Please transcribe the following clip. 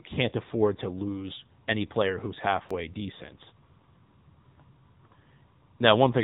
can't afford to lose any player who's halfway decent. Now, one thing